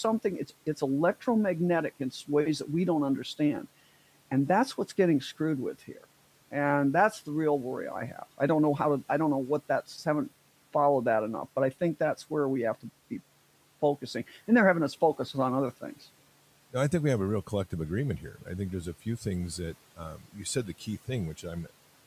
something it's it's electromagnetic in ways that we don't understand and that's what's getting screwed with here and that's the real worry i have i don't know how to i don't know what that's haven't followed that enough but i think that's where we have to be focusing and they're having us focus on other things no, I think we have a real collective agreement here. I think there's a few things that um, you said the key thing, which I'm